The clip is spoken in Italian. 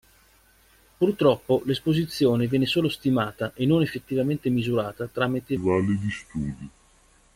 Purtroppo l'esposizione viene solo stimata e non effettivamente misurata tramite validi studi.